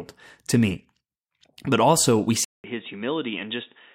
to me. But also we see his humility and just